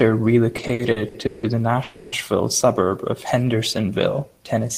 relocated to the Nashville suburb of Hendersonville, Tennessee.